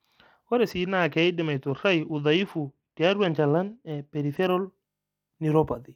Ore sii naa keidim aiturai udhaifu tiatua enjalan e (peripheral neuropathy).